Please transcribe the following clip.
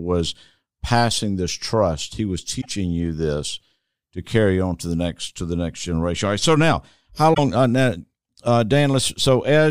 was passing this trust. He was teaching you this to carry on to the next to the next generation. All right. So now, how long, uh, now, uh, Dan? Let's, so as